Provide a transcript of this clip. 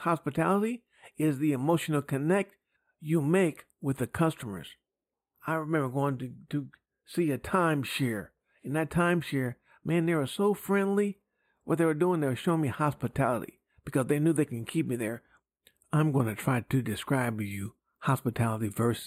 hospitality is the emotional connect you make with the customers. I remember going to, to see a timeshare. In that timeshare, man, they were so friendly. What they were doing, they were showing me hospitality because they knew they can keep me there. I'm going to try to describe to you hospitality versus